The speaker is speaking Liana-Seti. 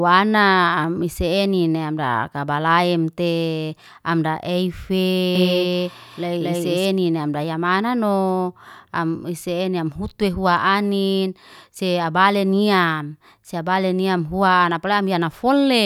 eluana, am misienine. Am laka kabalaimte, amda eife. Lei ese enine amda yamanano, am misienin hutuwe hua anin, sey abaleniam. Sey abaleniam huam, apali am hian amfole.